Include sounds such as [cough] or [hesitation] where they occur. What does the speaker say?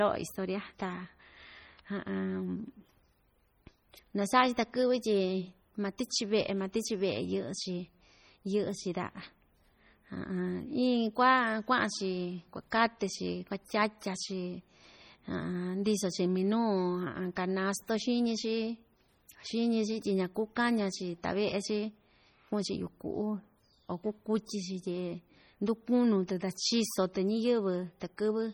lo'o historia ta [hesitation] nasa'a‑chi takɨ́vɨ tyi maa tichi ve'e maa tichi ve'e yɨ'ɨ‑chi yɨ'ɨ‑chi ta [hesitation] iin kuaa kua'an‑chi kuakatɨ‑chi kuatyatya‑chi [hesitation] ndiso‑chi minuu [hesitation] kanastu xiñi‑chi xiñi‑chi tyi ñaku kaña‑chi tave'e‑chi ku'un‑chi yuku'ú o kukutyi‑chi tyi ndukunu‑tɨ ta chiso‑tɨ ñiyɨvɨ takɨ́vɨ.